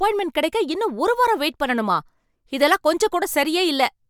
Appointment கெடைக்க இன்னும் ஒரு வாரம் வெயிட் பண்ணணுமா? இதெல்லாம் கொஞ்சம் கூட சரியே இல்ல.